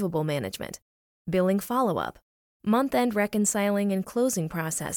management, billing follow up, month end reconciling and closing processes,